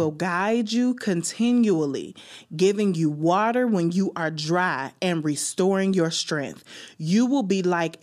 will guide you continually, giving you water when you are dry and restoring your strength. You will be like